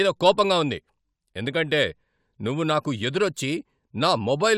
మీద కోపంగా ఉంది ఎందుకంటే నువ్వు నాకు ఎదురొచ్చి నా మొబైల్